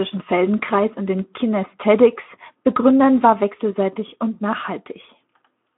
zwischen Feldenkrais und den Kinaesthetics-Begründern war wechselseitig und nachhaltig.